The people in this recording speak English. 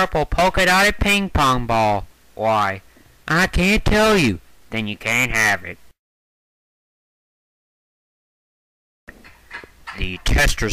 purple, polka-dotted ping-pong ball. Why? I can't tell you. Then you can't have it. The test